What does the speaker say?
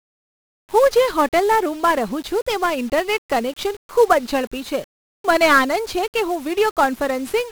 હું જે હોટલના રૂમમાં રહું છું તેમાં ઇન્ટરનેટ કનેક્શન ખૂબ જ ઝડપી છે. મને આનંદ છે કે હું વીડિયો કોન્ફરન્સિંગ